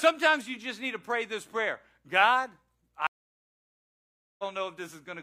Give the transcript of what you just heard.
Sometimes you just need to pray this prayer God, I don't know if this is going to